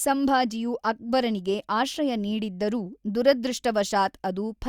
ಸಂಭಾಜಿಯು ಅಕ್ಬರನಿಗೆ ಆಶ್ರಯ ನೀಡಿದ್ದರೂ ದುರದೃಷ್ಟವಶಾತ್‍ ಅದು